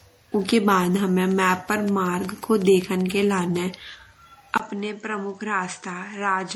उके बाद हामें मैप पर मार्ग को देखन के लाने अपने प्रमुख रास्ता